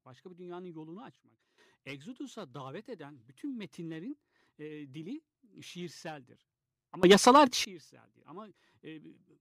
başka bir dünyanın yolunu açmak. Exodus'a davet eden bütün metinlerin e, dili şiirseldir. Ama yasalar şiirseldir. Ama e,